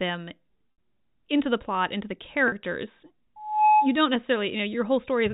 them into the plot into the characters you don't necessarily, you know, your whole story isn't